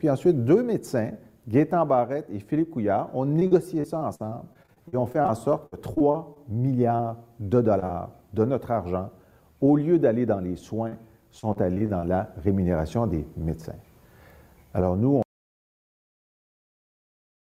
Puis ensuite, deux médecins, Gaétan Barrette et Philippe Couillard, ont négocié ça ensemble et ont fait en sorte que 3 milliards de dollars de notre argent, au lieu d'aller dans les soins, sont allés dans la rémunération des médecins. Alors nous, on s'arrête,